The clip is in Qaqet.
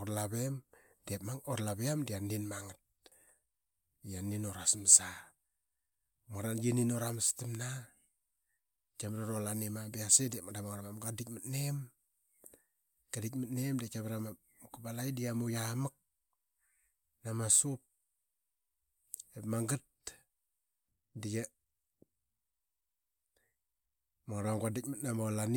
aa ura laviam da yiana nin ma ngat, yiana nin ura smas. Ama ngarlnangi qia mra ma orlan da yianas ngat navirl diip magat da qiamra ma olangi ara qalak da qia tu ngat i mak